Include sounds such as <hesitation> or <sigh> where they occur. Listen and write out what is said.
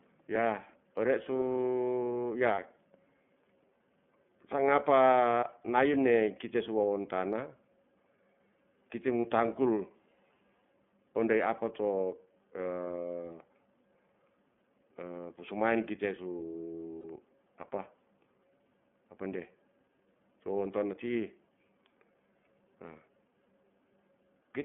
Ya' ore su ya' sangapa nayun <hesitation> kite su wawontana, kite mo tangkul ondey apa to <hesitation> posumaen kite su apa, apa nde su wawontana ti.